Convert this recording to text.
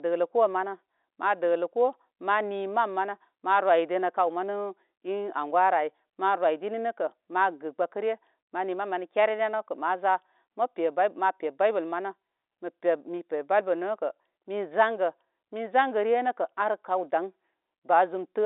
dələ ko məni ma dələ ko, ma ni mam mənə ma roydənə kəw mənə in anguwa rə ay ma roydini kə ma gə gbəkəre, ma ni mam mani kererekə mázá ma pe ma pe bible mani, mən pe bible mini nə kə mi zangəre mi zangə re nəkə arkal daŋ ba zum tə